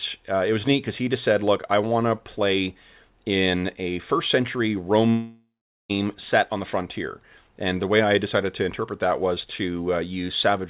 Uh, it was neat because he just said, "Look, I want to play in a first-century Roman game set on the frontier." And the way I decided to interpret that was to uh, use Savage